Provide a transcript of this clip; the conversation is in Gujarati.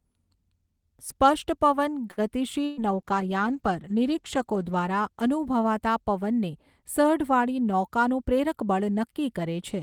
સ્પષ્ટ પવન, ગતિશીલ નૌકાયાન પર નિરીક્ષકો દ્વારા અનુભવાતા પવનને સઢવાળી નૌકાનું પ્રેરક બળ નક્કી કરે છે.